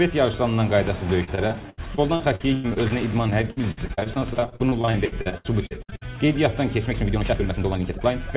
yarışlarından qaydasız döyüşlərə, futboldan xokkey kimi özünə idman həqiqi bilicisi sayırsansa, bunu LimeBet-də sübut et. Qeydiyyatdan keçmək üçün videonun şərh bölməsində olan linkə tıklayın və qazanmağa